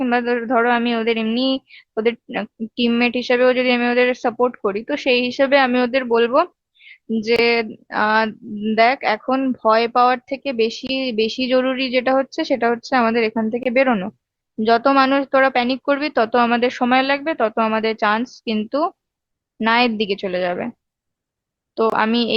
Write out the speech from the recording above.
কিংবা ধর- ধরো আমি ওদের এমনি ওদের টিমমেট হিসেবেও যদি আমি ওদের সাপোর্ট করি তো সেই হিসেবে আমি ওদের বলবো যে আহ, দেখ এখন ভয় পাওয়ার থেকে বেশি বেশি জরুরি যেটা হচ্ছে সেটা হচ্ছে আমাদের এখান থেকে বেরোনো যত মানুষ তোরা প্যানিক করবি তত আমাদের সময় লাগবে তত আমাদের চান্স কিন্তু নায়ের দিকে চলে যাবে তো আমি